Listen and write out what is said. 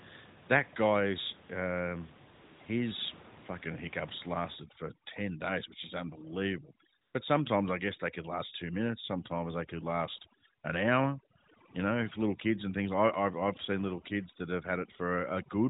That guy's, um, his fucking hiccups lasted for 10 days, which is unbelievable. But sometimes I guess they could last two minutes, sometimes they could last an hour. You know, if little kids and things, I, have seen little kids that have had it for a, a good